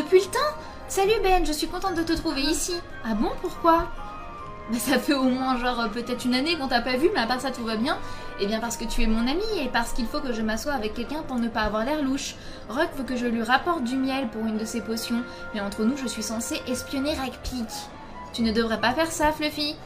depuis le temps Salut Ben, je suis contente de te trouver ah. ici. Ah bon, pourquoi ça fait au moins genre peut-être une année qu'on t'a pas vu, mais à part ça tout va bien. Et eh bien parce que tu es mon ami et parce qu'il faut que je m'assoie avec quelqu'un pour ne pas avoir l'air louche. Rogue veut que je lui rapporte du miel pour une de ses potions, mais entre nous je suis censée espionner Ragpick. Tu ne devrais pas faire ça, Fluffy.